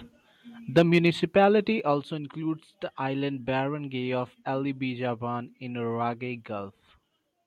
The municipality also includes the island barangay of Alibijaban in Ragay Gulf.